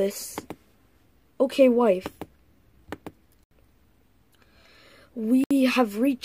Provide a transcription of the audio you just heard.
this? Okay, wife. We have reached